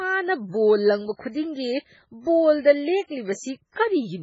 ꯃꯥꯅ ꯕꯣꯜ ꯂꯪꯕ ꯈꯨꯗꯤꯡꯒꯤ ꯕꯣꯜꯗ ꯂꯦꯛꯂꯤꯕꯁꯤ ꯀꯔꯤꯒꯤꯅꯣ?